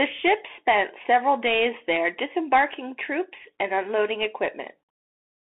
ship spent several days there disembarking troops and unloading equipment.